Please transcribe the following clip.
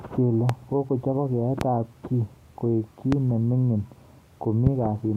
kele kokochop yaet ab kii koek ki nemingingn komi kasit